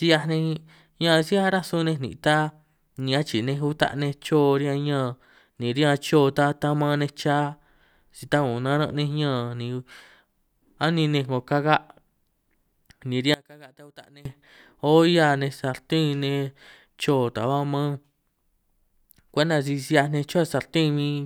'hiaj ninj ñan sij araj sun ninj nin' ta ni achi'i ninj uta' ninj chio riñan ñaan, ni riñan chio ta ta'man nej cha taun naran' ninj ñaan ni anin ninj 'ngo kaga', ni riñan kaga' tan uta ninj olla nej sarten nej chio ta ba maan kwenta si si 'hiaj ninj chuhua sarten min,